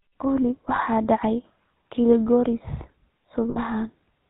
olly waxa ka dhacaya Kilgoris usbuucan